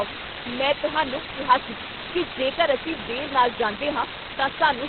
ਮੈਂ ਤੁਹਾਨੂੰ ਕਿਹਾ ਸੀ ਕੀ ਜੇਕਰ ਅਸੀਂ ਦੇਰ ਨਾਲ ਜਾਂਦੇ ਹਾਂ ਤਾਂ ਸਾਨੂੰ